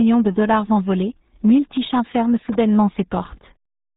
millions de dollars envolés, Multichain ferme soudainement ses portes.